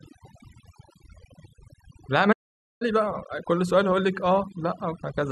لا ما اسألي بقى كل سؤال هقول لك اه لا وهكذا